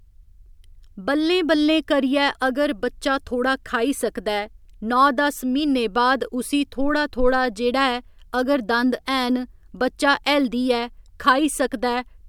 बल्लें बल्लें करियै अगर बच्चा थोह्ड़ा खाई सकदा ऐ नौ दस म्हीने बाद उसी थोह्‌ड़ा थोह्‌ड़ा जेह्ड़ा ऐ अगर दंद हैन बच्चा हैल्दी ऐ खाई सकदा ऐ